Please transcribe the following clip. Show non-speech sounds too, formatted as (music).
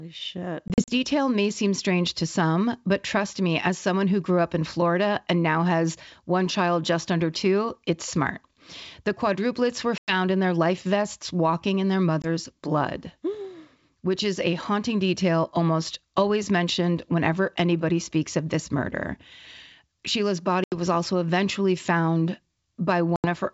shit. This detail may seem strange to some, but trust me, as someone who grew up in Florida and now has one child just under two, it's smart. The quadruplets were found in their life vests walking in their mother's blood. (gasps) (gasps) which is a haunting detail almost always mentioned whenever anybody speaks of this murder. Sheila's body was also eventually found by one of her